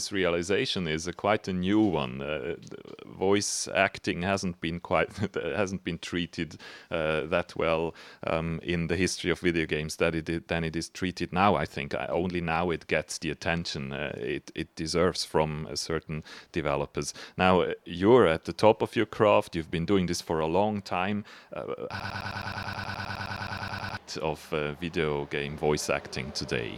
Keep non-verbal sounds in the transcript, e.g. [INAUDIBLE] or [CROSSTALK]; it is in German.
this realization is a, quite a new one. Uh, voice acting hasn't been quite [LAUGHS] hasn't been treated uh, that well um, in the history of video games that it than it is treated now. I think only now it gets the attention uh, it it deserves from certain developers. Now you're at the top of your craft. You've been doing this for a long time. how state of uh, video game voice acting today?